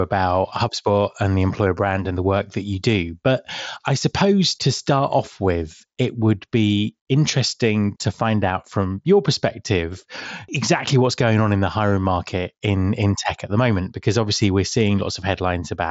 about HubSpot and the employer brand and the work that you do. But I suppose to start off with, it would be interesting to find out from your perspective exactly what's going on in the hiring market in, in tech at the moment, because obviously we're seeing lots of headlines